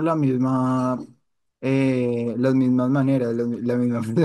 la misma, eh, las mismas maneras, la, la misma